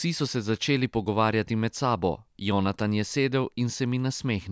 so se začeli pogovarjati med sabo, Jonatan je sedel in se mi nasmehnil.